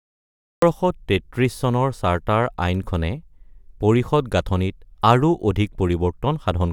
১৮৩৩ চনৰ চাৰ্টাৰ আইনখনে পৰিষদৰ গাঁথনিত আৰু অধিক পৰিৱৰ্তন সাধন